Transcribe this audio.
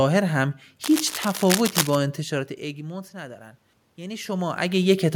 ظاهر هم هیچ تفاوتی با انتشارات اگمونت ندارن یعنی شما اگه یک